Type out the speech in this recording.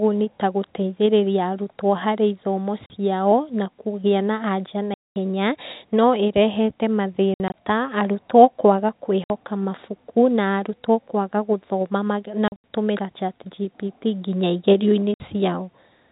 moguni ta gũteithĩrĩria arutwo harĩ ithomo ciao na kũgĩa na anja na ihenya. No ĩrehete mathĩna ta arutwo kwaga kwĩhoka mabuku na arutwo kwaga gũthoma na gũtũmĩra ChatGPT nginya igerio-inĩ ciao.